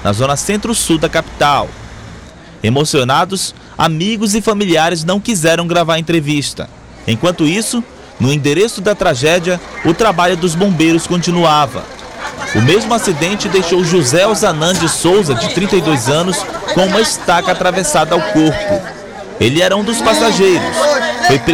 na zona centro-sul da capital. Emocionados, amigos e familiares não quiseram gravar a entrevista. Enquanto isso, no endereço da tragédia, o trabalho dos bombeiros continuava. O mesmo acidente deixou José Osanan de Souza, de 32 anos, com uma estaca atravessada ao corpo. Ele era um dos passageiros foi